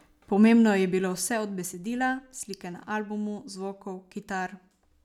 Pomembno je bilo vse od besedila, slike na albumu, zvokov, kitar ...